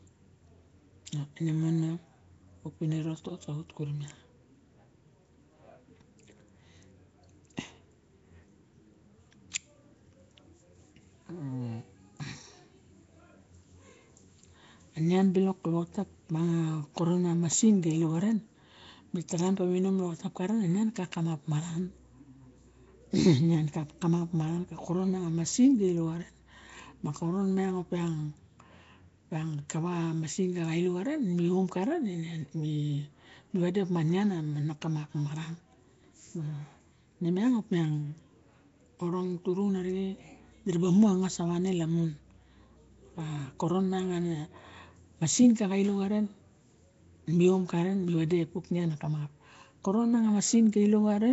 o ine man muang uk piniro to a man silok a lolotap ma a koron miang a masin na ilo xaren mi tarim a inom loxotap karen a man ka kamap maran karen miang a masin xa xaren mi om karen mi wade opiang a nian na kamap karen ne miang opa orong turn arixe mira ba mu a ngas a wane arixe koron miang a masin ga ka ilo xare i on karen mi wade puk ian ma kamap koron miang a masin ga ilo xaren?